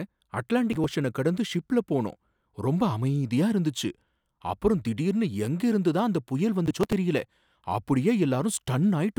Atlantic ஓஷன கடந்து ஷிப்ல போனோம், ரொம்ப அமைதியா இருந்துச்சு. அப்புறம் திடீர்னு எங்கயிருந்து தான் அந்த புயல் வந்துச்சோ தெரியல, அப்படியே எல்லாரும் ஸ்டன்னாயிட்டோம்!